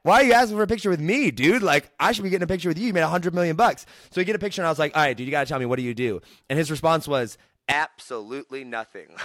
Why are you asking for a picture with me, dude? Like, I should be getting a picture with you. You made a hundred million bucks. So we get a picture, and I was like, all right, dude, you gotta tell me what do you do? And his response was, absolutely nothing.